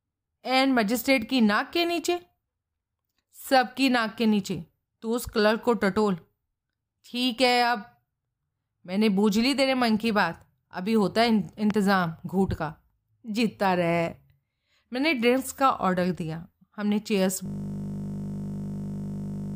N magistrate की नाक के नीचे सबकी नाक के नीचे तो उस क्लर्क को टटोल ठीक है अब मैंने बूझ ली तेरे मन की बात अभी होता है इंतज़ाम घूट का जीतता रहे मैंने ड्रिंक्स का ऑर्डर दिया हमने चेयर्स